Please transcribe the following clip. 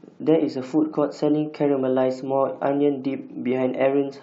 There IS A Food Court Selling Caramelized Maui Onion Dip behind Arron's